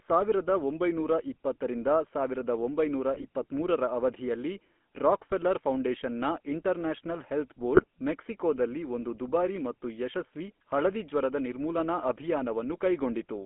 ಸಾವಿರದ ಒಂಬೈನೂರ ಇಪ್ಪತ್ತರಿಂದ ಸಾವಿರದ ಒಂಬೈನೂರ ಇಪ್ಪತ್ಮೂರರ ಅವಧಿಯಲ್ಲಿ, ರಾಕ್ಫೆಲ್ಲರ್ ಫೌಂಡೇಶನ್ನ ಇಂಟರ್ನ್ಯಾಷನಲ್ ಹೆಲ್ತ್ ಬೋರ್ಡ್, ಮೆಕ್ಸಿಕೋದಲ್ಲಿ ಒಂದು ದುಬಾರಿ ಮತ್ತು ಯಶಸ್ವಿ ಹಳದಿ ಜ್ವರದ ನಿರ್ಮೂಲನಾ ಅಭಿಯಾನವನ್ನು ಕೈಗೊಂಡಿತು.